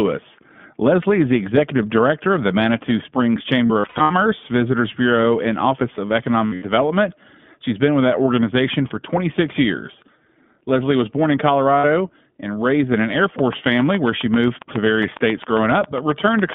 Lewis. Leslie is the executive director of the Manitou Springs Chamber of Commerce, Visitors Bureau, and Office of Economic Development. She's been with that organization for 26 years. Leslie was born in Colorado and raised in an Air Force family where she moved to various states growing up, but returned to